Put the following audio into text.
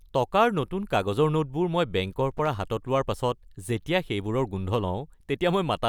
টকাৰ নতুন কাগজৰ নোটবোৰ মই বেংকৰ পৰা হাতত লোৱাৰ পাছত যেতিয়া সেইবোৰৰ গোন্ধ লওঁ তেতিয়া মই মাতাল